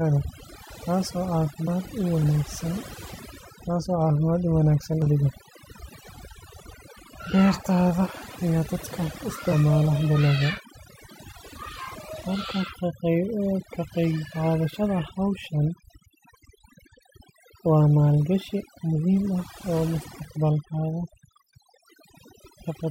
oo cafimaad uwanagsan athiga, waa malgashi muhiim ah